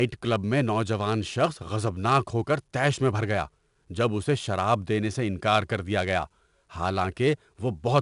club میں نوجوان شخص غضبناک ہو کر طیش میں بھر گیا جب اسے شراب دینے سے انکار کر دیا گیا حالانکہ وہ بہت